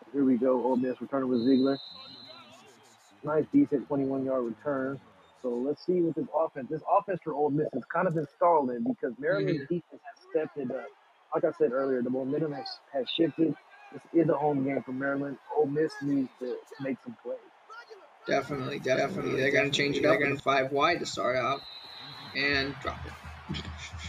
Here we go. Ole Miss returning with Ziegler. Nice, decent 21-yard return. So let's see what this offense. This offense for Ole Miss has kind of been stalling because Maryland's mm-hmm. defense has stepped it up. Like I said earlier, the momentum has, has shifted. This is a home game for Maryland. Ole Miss needs to make some plays. Definitely, definitely. They're going to change it up with a five wide to start out and drop it.